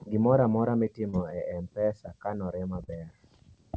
gimoro amora mitimo ei mpesa kanore maber